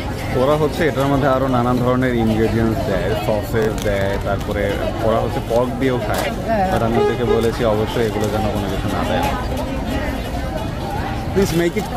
ওরা হচ্ছে এটার মধ্যে আরও নানান ধরনের ইনগ্রেডিয়েন্টস দেয় সসেস দেয় তারপরে ওরা হচ্ছে পর্ক দিয়েও খায় আর হ্যাঁ। আমি ওদেরকে বলেছি অবশ্যই এগুলো যেন কোনো কিছু না দেয় প্লিজ মেক ইট